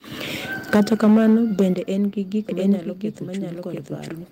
Kata kamano, bende en gi gik ma nyalo ketho chuny kod paro.